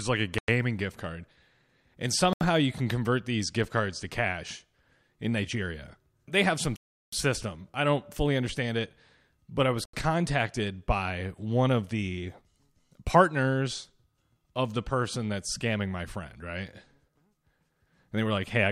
is like a gaming gift card. And somehow you can convert these gift cards to cash in Nigeria. They have some system. I don't fully understand it, but I was contacted by one of the partners of the person that's scamming my friend, right? and they were like, "Hey, I